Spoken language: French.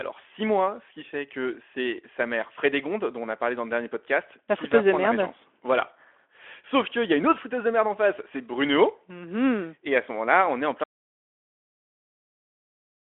alors six mois, ce qui fait que c'est sa mère Frédégonde, dont on a parlé dans le dernier podcast, qui va prendre la régence. Voilà. Sauf qu'il y a une autre fouteuse de merde en face, c'est Bruno. Mm-hmm. Et à ce moment-là, on est en plein fête